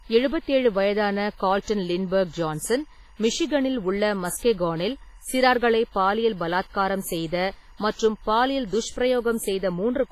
எழுபத்தி ஏழு வயதான கால்டன் லிண்ட்பெர்க் ஜான்சன், மிஷிகனில் உள்ள மஸ்கெகோனில் சிறார்களை பாலியல் பலாத்காரம் செய்த மற்றும் பாலியல் துஷ்பிரயோகம் செய்த மூன்று